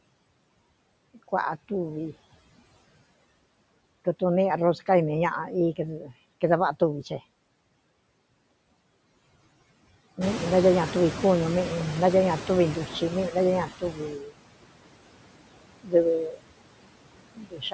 kuaꞌa túvi kutuni aros káinɨ ñaꞌa i keda váꞌā túvi xe mꞌi ntáɨ é ña túvi kúñū míꞌi ntáēé ña túvi ntuchi míꞌī ntáɨé ña tvi dɨvɨ dɨꞌɨxaꞌa